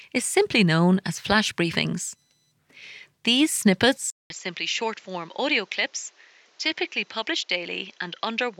is simply known as flash briefings. These snippets are simply short form audio clips, typically published daily and under